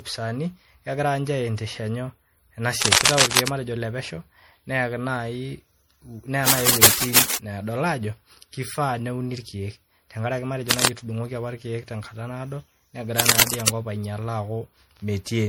opisani, kekira ninche aendesha inyoo, ena siai, kitayu irkiek matejo ilepesho, neeki naai, neya nai iwejitin needol aajo, kifaa neuni irkiek. Tenkaraki matejo naaji etudungoki apa irkiek tenkata naado nekira naadi enkop ainyiala aaku metii